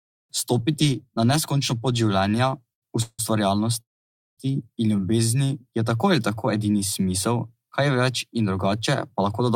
Stopiti na neskončno pot življenja, ustvarjalnosti in ljubezni je tako ali tako edini smisel, kaj več in drugače pa lahko